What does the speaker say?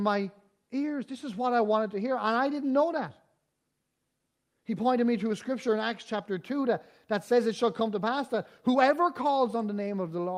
my ears. This is what I wanted to hear. And I didn't know that. He pointed me to a scripture in Acts chapter 2 that, that says it shall come to pass that whoever calls on the name of the Lord